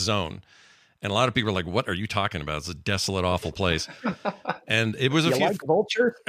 zone. And a lot of people are like, "What are you talking about? It's a desolate, awful place." and it was a you few like vulture.